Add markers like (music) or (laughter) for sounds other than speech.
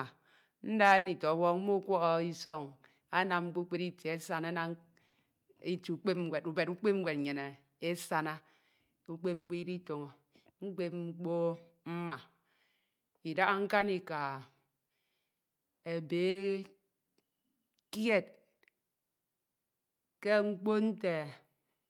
nda nitọwọñ mmo ọkwọk isọñ anam kpukpru itie asana, enam anam itie ukpep, ubed ukpep ñwed nnyin esana. Ukpep iditoño, mkpep mkpo mma, idaha nkanika ebe (hesitation) kied ke mkpo nte